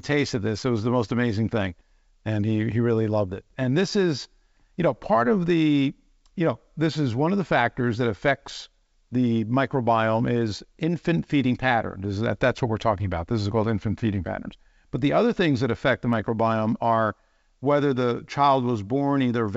tasted this. It was the most amazing thing, and he he really loved it. And this is, you know, part of the, you know, this is one of the factors that affects the microbiome is infant feeding pattern. is that that's what we're talking about. This is called infant feeding patterns. But the other things that affect the microbiome are whether the child was born either